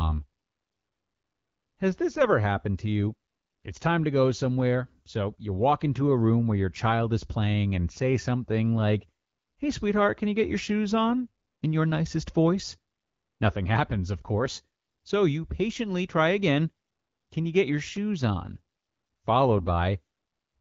Has this ever happened to you? It's time to go somewhere, so you walk into a room where your child is playing and say something like, Hey, sweetheart, can you get your shoes on? in your nicest voice. Nothing happens, of course, so you patiently try again, Can you get your shoes on? followed by,